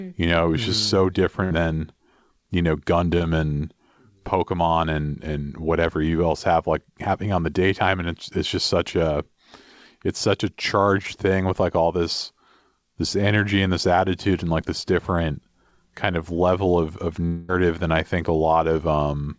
You know, it was mm. just so different than you know Gundam and Pokemon and and whatever you else have like happening on the daytime, and it's it's just such a it's such a charged thing with like all this this energy and this attitude and like this different kind of level of, of narrative than I think a lot of um,